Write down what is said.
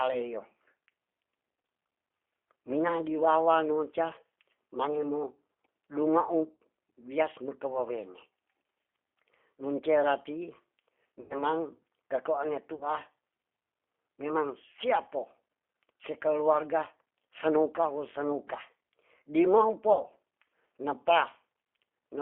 mina di wawalunca mangemo lungaup wias mekawawene luncerati memang kakoan neatua memang siapo sekeluarga seluka wo seluka dimompo nepah